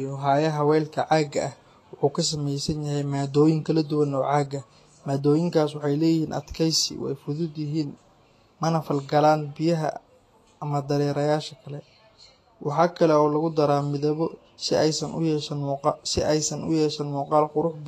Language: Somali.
haayaha welka caaga ah waxuu kasameysan yahay maadoyin kala kala dhuwan oo caaga ah maadoyinkaas waxay leyihiin adkeysi way fudud yihiin mana fal galaan biyaha ama dareerayasha kale waxaa kale oo lagu dharaa midabo si aysan uyeeshan muuqo si aysan uyeshan muqaal quruc